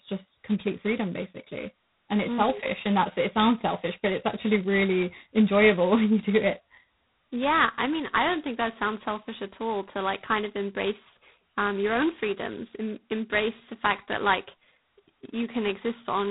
just complete freedom basically and it's mm. selfish and that's it sounds selfish but it's actually really enjoyable when you do it yeah i mean i don't think that sounds selfish at all to like kind of embrace um, your own freedoms em- embrace the fact that like you can exist on